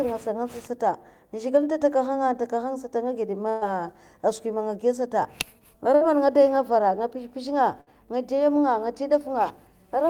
nasa nga nziy sata zhigile da ntakahank nga asada takahanga sata, anga ged ma skwim' man nga giya sata. nwara man nga dey nga avara nga mpez mpeza nga, nga dey nyema nga nga ntey daf nga, ara